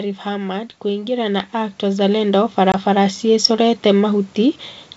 Hamad kũingira na ACT-WAZALENDO barabara ciecurite mahuti